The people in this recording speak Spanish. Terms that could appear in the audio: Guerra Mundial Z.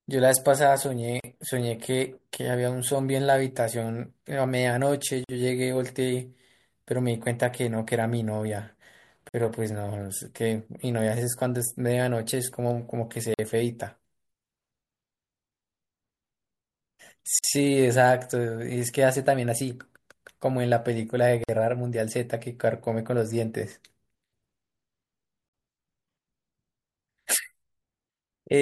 Yo la vez pasada soñé, soñé que, que había un zombie en la habitación a medianoche. Yo llegué, volteé, pero me di cuenta que no, que era mi novia. Pero pues no, es que mi novia es cuando es medianoche, es como, como que se ve feíta. Sí, exacto. Y es que hace también así, como en la película de Guerra Mundial Z que carcome con los dientes.